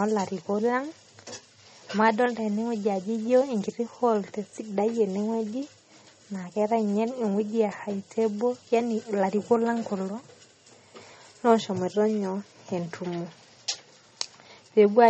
olarikok lang amu adolta enewueji na ewoi sidai oleng naa keetae nye ewoi e high table ilarikok leng kulo oshomoito entumo pepuo